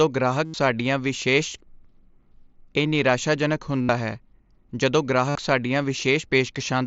ਗ੍ਰਾਹਕ ਸਾਡੀਆਂ ਵਿਸ਼ੇਸ਼ ਪੇਸ਼ਕਸ਼ਾਂ